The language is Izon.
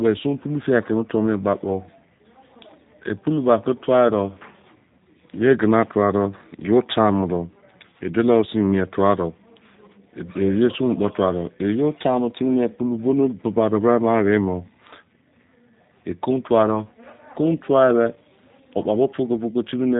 bo isun polo fiai ke mu tuwu ke gba kpo e polo ba tuwu do ye egina tuwa do ye timo do dolo osin mien tuwa do, ene oson tuwa do ye timo timi ne polo bolou me buba ema remo kon tuwa do, kon tuwa ebe o'bo foco foco timi